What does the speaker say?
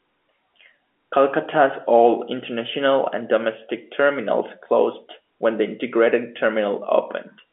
Kolkata's old international and domestic terminals closed when the integrated terminal opened.